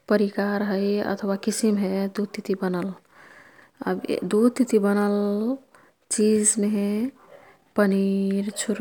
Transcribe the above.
परिकार है अथवा किसिम हे दुधतिती बनल। अब दुधतिती बनल चीजमेहे पनिर,